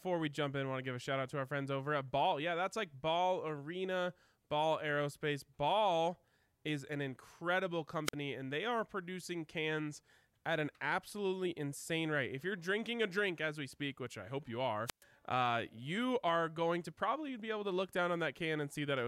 before we jump in, I want to give a shout out to our friends over at Ball. Yeah, that's like Ball Arena, Ball Aerospace. Ball is an incredible company, and they are producing cans at an absolutely insane rate. If you're drinking a drink as we speak, which I hope you are, uh, you are going to probably be able to look down on that can and see that it